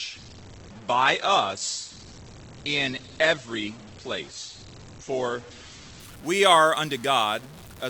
by us in every place. For we are unto God a